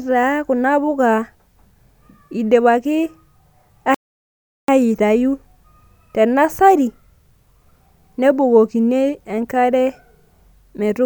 taa kuna puka idipaki aitaayu te nsari, nebukokini enkare